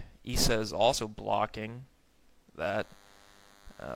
ESET is also blocking that.